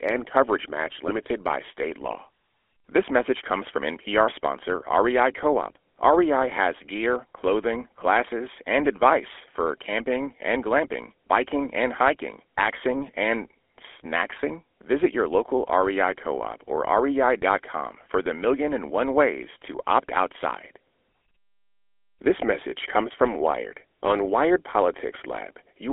and coverage match limited by state law. This message comes from NPR sponsor REI Co op. REI has gear, clothing, classes, and advice for camping and glamping, biking and hiking, axing and snacksing? Visit your local REI co op or rei.com for the million and one ways to opt outside. This message comes from Wired. On Wired Politics Lab, you